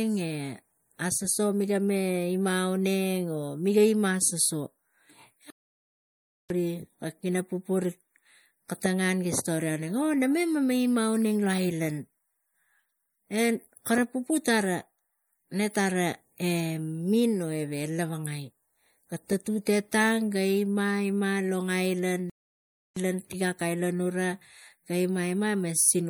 e asaso e miga ima auneng o mi ga inma asaso. E stori oti ara pupu katangan gi sotri auneng nanem mo ima lo ailan e kara pupu ne tara e kavin o lovongai. Ga tatuk etang e ima, ima lo ailan, tigak ailan gura ga ima, ima e tuk